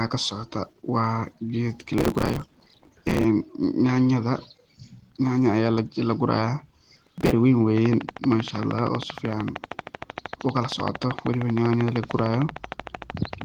kasocotaa, wa qedka laqagurayo enn, nyanyadha , nyanya aya lagurayaa ber wen weyen, manshaalax oo sufican ukalasocotoo, weliwaa nyanyadha lagurayoo.